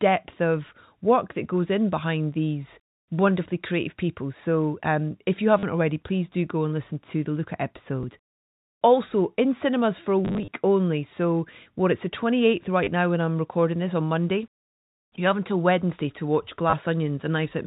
depth of work that goes in behind these wonderfully creative people so um, if you haven't already please do go and listen to the Luca episode also in cinemas for a week only. So, what? it's the 28th right now when I'm recording this on Monday. You have until Wednesday to watch Glass Onions, A Knives Out